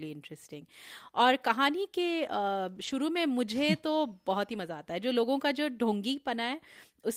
interesting और कहानी के शुरू में मुझे तो बहुत ही मज़ा आता है जो लोगों का जो ढोंगी पना है उस